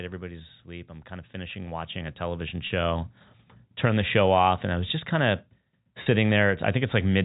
everybody's asleep. I'm kind of finishing watching a television show, turn the show off, and I was just kind of sitting there. It's, I think it's like